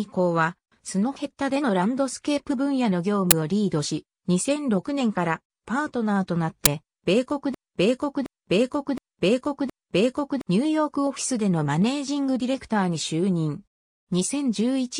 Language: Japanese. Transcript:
以降は、スノヘッタでのランドスケープ分野の業務をリードし、2006年からパートナーとなって、米国でニューヨークオフィスでのマネージングディレクターに就任。2011